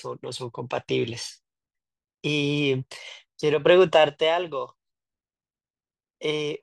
son, no son compatibles. Y quiero preguntarte algo. eh,